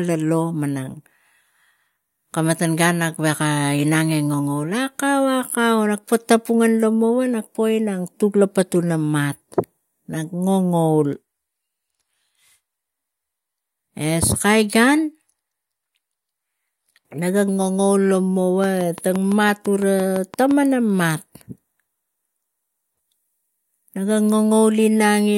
aius malang keh matan keh matan gan nak veka inang ah ngang aul akau akau nak poh tapungau lomova nak poh tuk lo patana mak nak ngan gaul eh sakai gan naga ngangaul lomova eh ta mat uva tamana mat na ga ngangaul